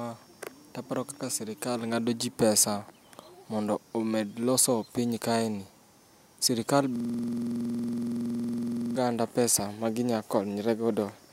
to aparo kaka sirkal ng'ado ji pesa mondo omed loso piny kaeni. Sirkal oganda pesa maginyalo konyore godo